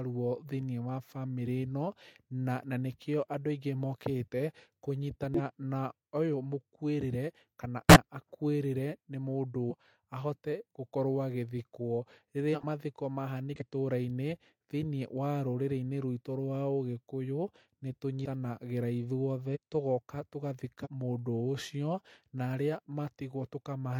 ruo thĩiniĩ wa bamĩrĩ ĩno, na na nĩkĩo andũ aingĩ mokĩte, kũnyitanĩra na ũyũ mũkuĩrĩre, kana akuĩrĩre nĩ mũndũ ahote gũkorwo agĩthikwo. Rĩrĩa mathiko mahanĩka itũũra-inĩ, thĩiniĩ wa rũrĩrĩ-inĩ ruitũ rwa Ũgĩkũyũ, nĩ tũnyitanagĩra ithuothe, tũgoka tũgathika mũndũ ũcio. Na arĩa matigwo tũkamahe